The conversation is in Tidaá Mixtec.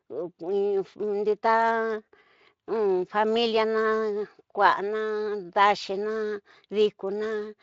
ndida familienxi, kuana, daxiñaxi kona